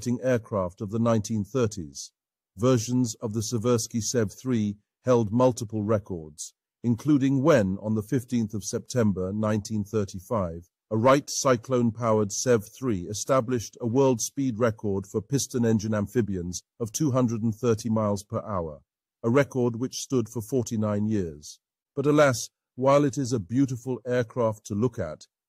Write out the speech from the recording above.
aircraft of the 1930s. Versions of the Seversky Sev-3 held multiple records, including when, on the 15th of September 1935, a Wright cyclone-powered SEV-3 established a world speed record for piston engine amphibians of 230 miles per hour, a record which stood for 49 years. But alas, while it is a beautiful aircraft to look at,